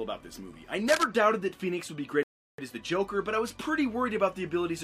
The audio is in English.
about this movie. I never doubted that Phoenix would be great as the Joker, but I was pretty worried about the abilities